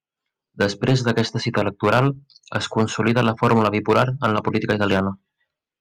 Després d'aquesta cita electoral, es consolida la fórmula bipolar en la política italiana.